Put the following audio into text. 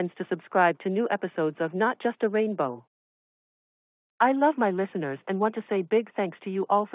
to subscribe to new episodes of Not Just a Rainbow. I love my listeners and want to say big thanks to you all for